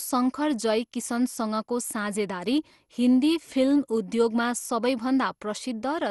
शङ्कर जयकिसनसँगको साझेदारी हिन्दी फिल्म उद्योगमा सबैभन्दा प्रसिद्ध र